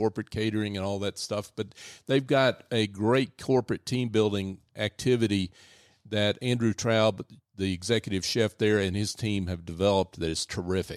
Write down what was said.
corporate catering and all that stuff but they've got a great corporate team building activity that andrew traub the executive chef there and his team have developed that is terrific